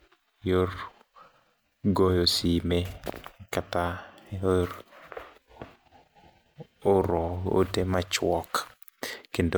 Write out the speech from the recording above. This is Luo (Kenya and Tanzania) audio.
yor goyo sime. Kata e yor oro ote machuok, kendo